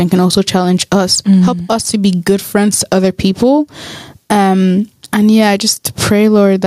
and can also challenge us. Mm. Help us to be good friends to other people. Um, and yeah, I just pray, Lord,